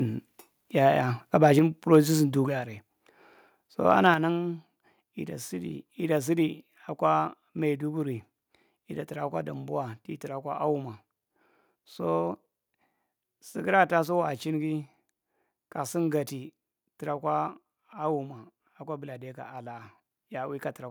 yaya khu baa- chin pordusin ɗugu- arrae so an- nang ita sidi ita sidi akwa maiduguri ita tra- kwa dambuwa ti traakwa ahumma soo sugura tasu wachin gi ka sing gati traa kwa ahunna akwa buladeka ala’aa ya’aawi ka tra-